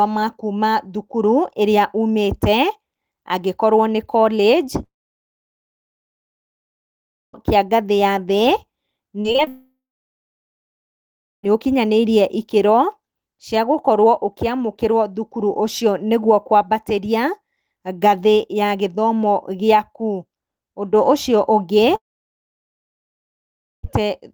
ma kuma thukuru ĩrĩa umĩte angĩkorwo nĩ college kĩa ngathĩ ya thĩ, nĩgetha nĩ ũkinyanĩirie ikĩro cia gũkorwo ũkĩamũkĩrwo thukuru ũcio nĩguo kwambatĩria ngathĩ ya gĩthomo gĩaku. Ũndũ ũcio ũngĩ, ũraumĩte